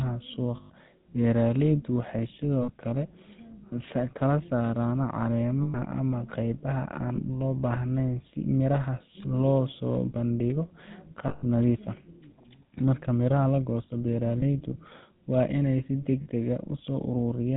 suuqa. Beeraleydu waxay sidoo kale ka saaraan caleemaha ama qaybaha aan loo baahnayn si miraha loo soo bandhigo qaab nadiif ah. Marka miraha la goosto, beeraleydu waa inay si degdeg ah u soo ururiyaan